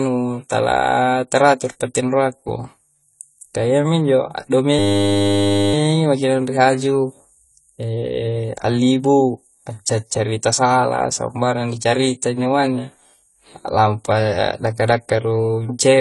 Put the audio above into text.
nu tala teratur pattinroangku. Ka iyya minjo, addomeengi maki naung ri haju. allibu', acca-ccarita sala, sambarang ni carita njo mange. A'lampa dakka-dakka rung cewea